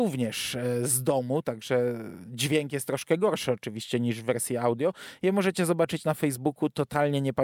również e, z domu, także dźwięk jest troszkę gorszy oczywiście niż w wersji audio. Je możecie zobaczyć na Facebooku. Totalnie nie